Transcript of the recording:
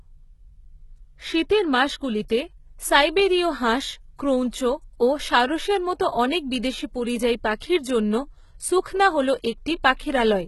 শীতের মাসগুলিতে সাইবেরীয় হাঁস, ক্রৌঞ্চ ও সারসের মতো অনেক বিদেশী পরিযায়ী পাখির জন্য সুখনা হল একটি পাখিরালয়।